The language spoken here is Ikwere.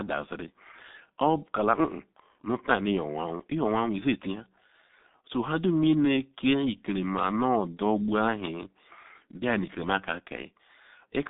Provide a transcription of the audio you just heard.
adaziri okala hen-hen taan niyowu iyo-owuowu izi etiaya so nha dum ine ike ikerima maodugbu ewhi bia nu ikerima akakeyi ikala